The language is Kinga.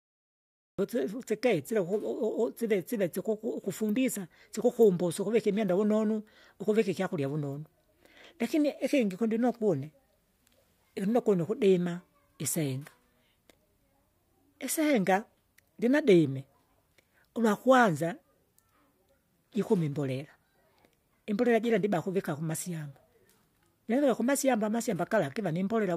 usi- usike sila u- u- usive siva sikuku ukufundisa, sikukumbusye ukuvika imwenda vunonu, ukuvika ikyakurya vunonu. Lakini ikingi kundinokwa une, iuninokwa une ukudima. isenga, isenga jinadime, ulwakwanza jikume imbolela, imbolele jira ndiba ukuvika kumasyamba, jenokwa kumasyamaba amasyamba gala giva nimbolele